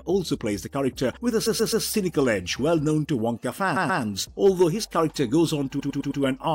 also plays the character with a cynical edge well known to Wonka fans, although his character goes on to an